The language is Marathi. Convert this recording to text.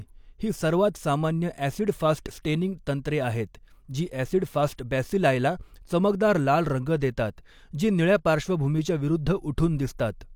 ही सर्वात सामान्य ॲसिड फास्ट स्टेनिंग तंत्रे आहेत, जी ॲसिड फास्ट बॅसिलायला चमकदार लाल रंग देतात जे निळ्या पार्श्वभूमीच्या विरूद्ध उठून दिसतात.